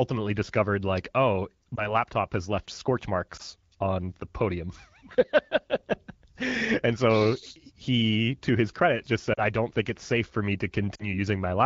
ultimately discovered, like, oh, my laptop has left scorch marks on the podium. and so he, to his credit, just said, I don't think it's safe for me to continue using my